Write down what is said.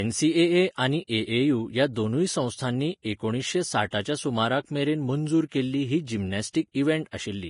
NCAA आनी AAU ह्या दोनूय संस्थांनी एकुणशे साठाच्या सुमाराक मेरेन मंजूर केल्ली ही जिमनास्टीक इव्हेंट आशिल्ली.